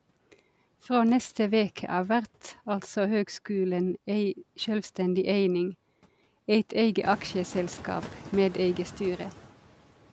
Frå neste veke av vert altså høgskulen ei sjølvstendig eining, eit eige aksjeselskap med eige styre.